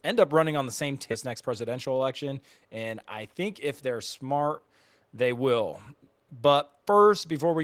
end up running on the same ticket this next presidential election. And I think if they're smart, they will. But first, before we